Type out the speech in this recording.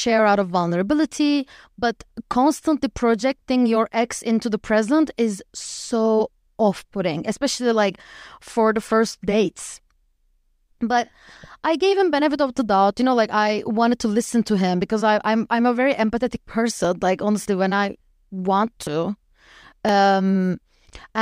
share out of vulnerability, but constantly projecting your ex into the present is so off putting, especially like for the first dates. But I gave him benefit of the doubt, you know, like I wanted to listen to him because I, I'm I'm a very empathetic person. Like honestly, when I want to. Um,